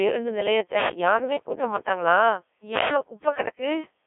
பேருந்து நிலையத்த யாருமே கூட்ட மாட்டாங்களா? இவ்ளோ குப்பக் கெடக்கு.